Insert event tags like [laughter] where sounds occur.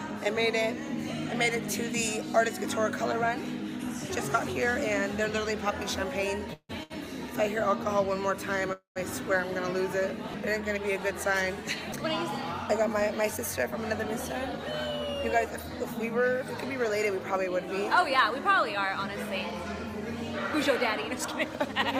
I made it, I made it to the Artist Couture Color Run. Just got here and they're literally popping champagne. If I hear alcohol one more time, I swear I'm gonna lose it. It ain't gonna be a good sign. I got my, my sister from another mister. You guys, if, if we were, if we could be related, we probably would be. Oh yeah, we probably are, honestly. Who's your daddy? No, just kidding. [laughs] your